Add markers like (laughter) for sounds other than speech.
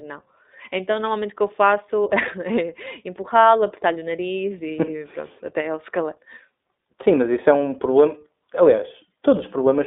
não. Então, normalmente o que eu faço (laughs) é empurrá-lo, apertar-lhe o nariz e pronto, até ele se calar. Sim, mas isso é um problema. Aliás, todos os problemas